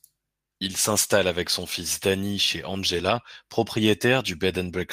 Il s'installe avec son fils Danny chez Angela, propriétaire du Bed &